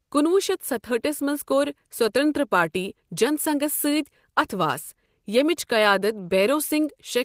کُنہٕ وُہ شتھ ستہٲٹھس منز كو٘ر سوتنترا پارٹی جن سنگھس سۭتۍ اتھہٕ واس، یمِچ قیادت بھیرو سِنگھ